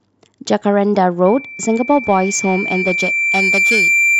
Jacaranda Road Singapore Boys' Home and the and The Jade